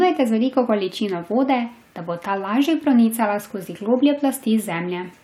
Zalivajte z veliko količino vode, da bo ta lažje pronicala skozi globlje plasti zemlje.